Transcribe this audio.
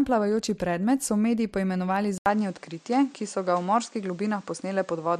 plavajoči predmet so mediji poimenovali zadnje odkritje, ki so ga v morskih globinah posnele podvodne